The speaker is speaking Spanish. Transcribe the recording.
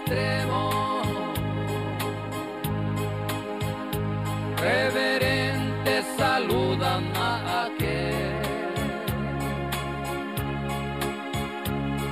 extremo. Reverentes saludan